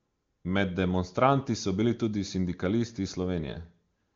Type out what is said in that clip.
Med demonstranti so bili tudi sindikalisti iz Slovenije.